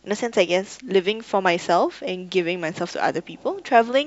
lessons I guess living for myself and giving myself to other people travelling